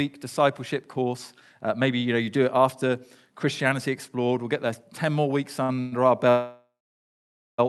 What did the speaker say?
week discipleship course. Uh, maybe you, know, you do it after Christianity Explored. We'll get there. 10 more weeks under our